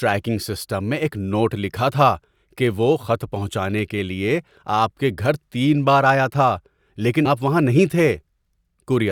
Tracking system میں ایک note لکھا تھا کہ وہ خط پہنچانے کے لیے آپ کے گھر تین بار آیا تھا، لیکن آپ وہاں نہیں تھے۔ (کورئیر)